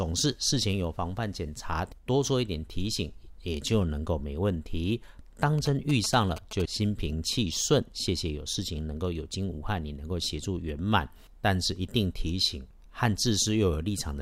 总是事前有防范检查，多做一点提醒，也就能够没问题。当真遇上了，就心平气顺。谢谢有事情能够有惊无憾，你能够协助圆满。但是一定提醒，和自私又有立场的